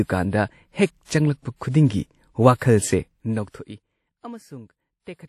ꯗꯨꯀꯥꯟꯗ ꯍꯦꯛ ꯆꯪꯂꯛꯄ ꯈꯨꯗꯤꯡꯒꯤ ꯋꯥꯈꯜꯁꯦ ꯅꯧꯊꯣꯛꯏ ꯑꯃꯁꯨꯡ